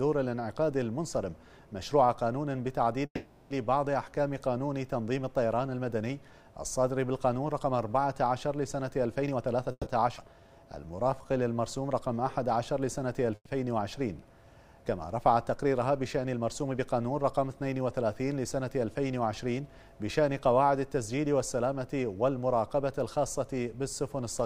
دور الانعقاد المنصرم مشروع قانون بتعديل بعض أحكام قانون تنظيم الطيران المدني الصادر بالقانون رقم 14 لسنة 2013 المرافق للمرسوم رقم 11 لسنة 2020 كما رفعت تقريرها بشأن المرسوم بقانون رقم 32 لسنة 2020 بشأن قواعد التسجيل والسلامة والمراقبة الخاصة بالسفن